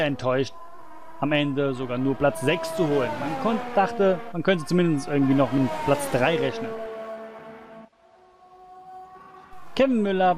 enttäuscht, am Ende sogar nur Platz 6 zu holen. Man konnte, dachte, man könnte zumindest irgendwie noch mit Platz 3 rechnen. Kevin Müller